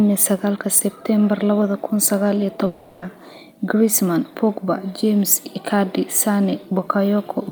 sagaalka sebtembar laba kuun sagal iyo : Griezmann, Pogba, James, Icardi, Sane, Bakayoko,